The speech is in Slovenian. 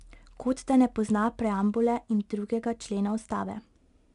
Kot da ne pozna preambule in drugega člena ustave.